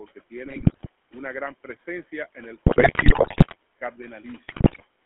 porque tienen una gran presencia en el colegio cardenalicio.